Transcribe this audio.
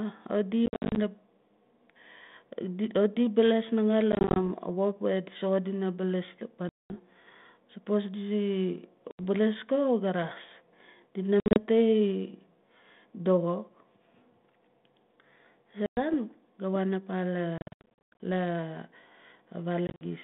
awat did waan la awat di belaas la wop di soxot dina belaas pana. Sapos di zi belaas kko kaawit xa rexas dina matei doxo. Aza raan gaa waan aapa laa- laa acaal a gis